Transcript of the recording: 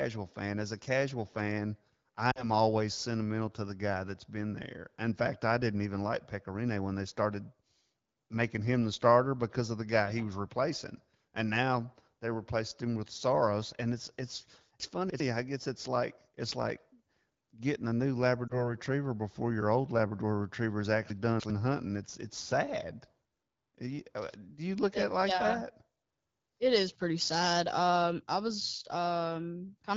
casual fan. As a casual fan, I always sentimental to the guy that's been there. In fact, I didn't even like Pekka Rinne when they started making him the starter because of the guy he was replacing. And now they replaced him with Saros, and it's it's it's funny. I guess it's like it's like getting a new Labrador Retriever before your old Labrador Retriever is actually done hunting. It's it's sad. Do you, uh, do you look at it like yeah. that? It is pretty sad. Um, I was um kind